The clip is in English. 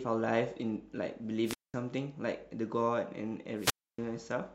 our life in like believing something like the god and everything know that stuff